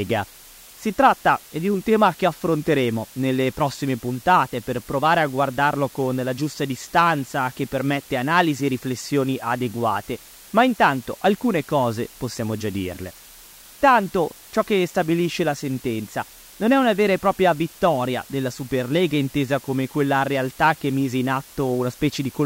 Si tratta di un tema che affronteremo nelle prossime puntate per provare a guardarlo con la giusta distanza che permette analisi e riflessioni adeguate, ma intanto alcune cose possiamo già dirle. Tanto ciò che stabilisce la sentenza non è una vera e propria vittoria della Superlega intesa come quella realtà che mise in atto una specie di